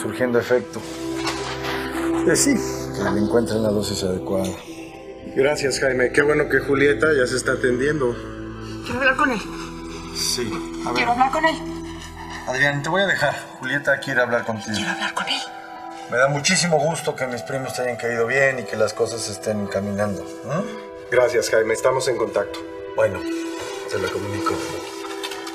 surgiendo efecto. Que eh, sí, que le encuentren la dosis adecuada. Gracias, Jaime. Qué bueno que Julieta ya se está atendiendo. Quiero hablar con él. Sí, a Quiero hablar con él. Adrián, te voy a dejar. Julieta quiere hablar contigo. Quiero hablar con él. Me da muchísimo gusto que mis primos te hayan caído bien y que las cosas estén caminando. ¿eh? Gracias, Jaime. Estamos en contacto. Bueno, te lo comunico.